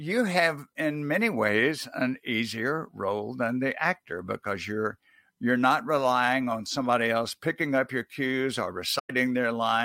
you have in many ways an easier role than the actor because you're you're not relying on somebody else picking up your cues or reciting their